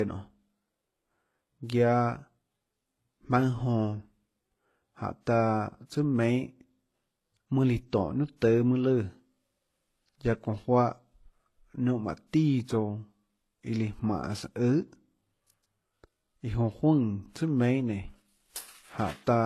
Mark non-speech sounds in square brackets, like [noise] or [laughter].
nionê guiaâ jmaønâ jonã jáhå taã tsùà meinhâ mønâ líã tóhå niunà tùâ mønâ lùã guiaâ çounã juáhã niónhã manã tíã tsouã iã líã jmánhås øhà iã jonã jønè tsùà meinhâ nénå [noise] jáhå taã